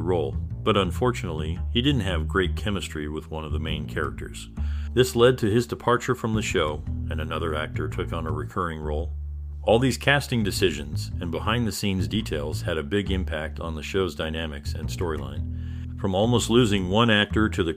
role, but unfortunately, he didn't have great chemistry with one of the main characters. This led to his departure from the show, and another actor took on a recurring role. All these casting decisions and behind the scenes details had a big impact on the show's dynamics and storyline. From almost losing one actor to the